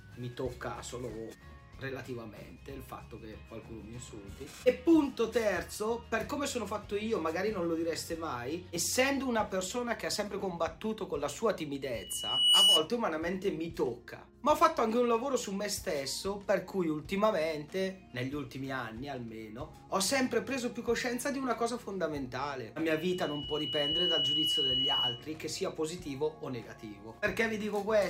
mi tocca solo relativamente il fatto che qualcuno mi insulti. E punto terzo, per come sono fatto io, magari non lo direste mai, essendo una persona che ha sempre combattuto con la sua timidezza, a volte umanamente mi tocca. Ma ho fatto anche un lavoro su me stesso, per cui ultimamente, negli ultimi anni almeno, ho sempre preso più coscienza di una cosa fondamentale. La mia vita non può dipendere dal giudizio degli altri, che sia positivo o negativo. Perché vi dico